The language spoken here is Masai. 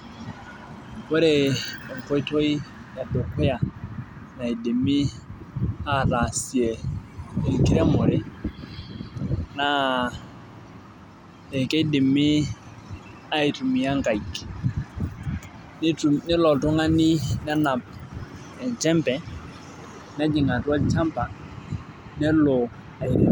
ore enkoitoi edukuya naidimi ataasie enkiremore naa ekeidimi aitumia inkaik. nelo oltungani, nenap enchempe. nejing atua olchampa. nelo